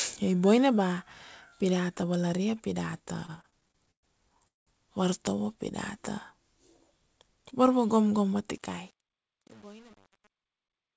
Io i boina ba pi data valaria pi data vartovo, pi data varva gomgom vatikai. Io boina ba nam ra mana mal ari da ule pa ia,